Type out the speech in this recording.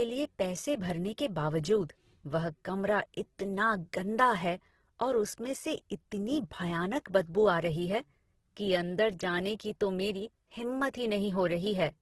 लिए पैसे भरने के बावजूद, वह कमरा इतना गंदा है और उसमें से इतनी भयानक बदबू आ रही है कि अंदर जाने की तो मेरी हिम्मत ही नहीं हो रही है।